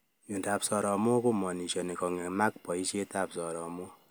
Miondop soromok komaanishani kongemak poishet ap soromok